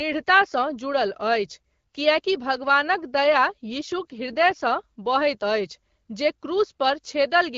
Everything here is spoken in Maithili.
दृढ़तासँ जुड़ल अछि, किएकी भगवानक दया यीशुक हृदयसँ बहैत अछि जे क्रूस पर छेदल